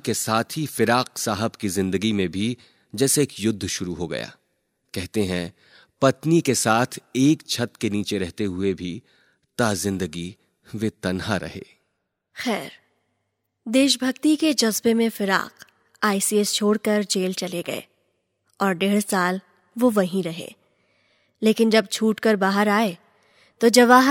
के साथ ही फिराक साहब की जिंदगी में भी जैसे एक युद्ध शुरू हो गया कहते हैं पत्नी के साथ एक छत के नीचे रहते हुए भी ता जिंदगी वे तन्हा रहे खैर देशभक्ति के जज्बे में फिराक आईसीएस छोड़कर जेल चले गए और डेढ़ साल वो वहीं रहे लेकिन जब छूट कर बाहर आए तो